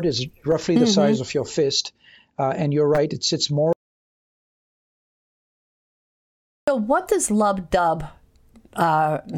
is roughly the mm-hmm. size of your fist. Uh, and you're right, it sits more So, what does lub dub uh,